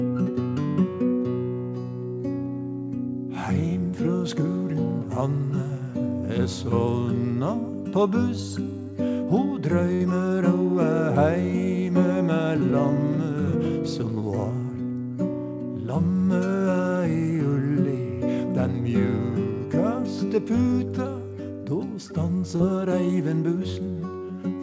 Hanne er sovna på bussen. Hun drøymer hun er heime med lammet som hun har. Lammet er i ulli, den mjukaste puta. Da stanser reiven bussen.